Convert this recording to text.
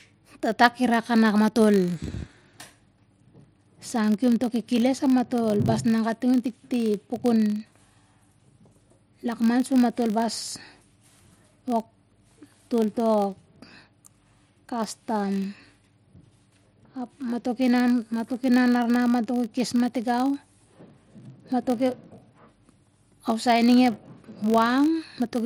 tata kirak kanak matol sang koim to kekeles ap matol bas inan kating ontik ti pukun lakman su matol bas wok tol tok kastam, ap mato kinan larna mato ki kes ma tingau mato ki ausai ning ep wang mato